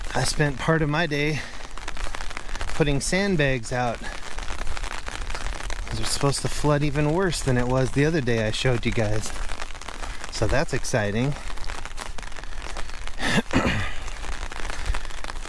I spent part of my day putting sandbags out because it's supposed to flood even worse than it was the other day I showed you guys. So that's exciting.